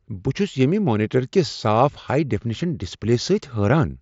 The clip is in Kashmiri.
بہٕ چھس ییمہ مانیٹر کس صاف ہائی ڈیفنیشن ڈسپلے سۭتۍ حیران۔